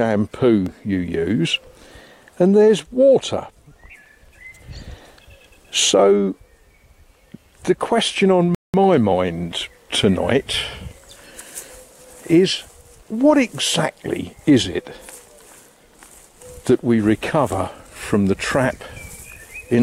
shampoo you use, and there's water. So, the question on my mind tonight is what exactly is it that we recover from the trap in